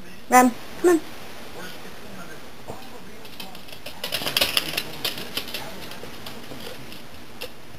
난, 난.